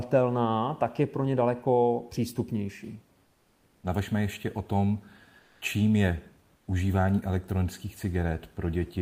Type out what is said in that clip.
užívatelná, tak je pro ně daleko přístupnější. Navažme ještě o tom, čím je užívání elektronických cigaret pro děti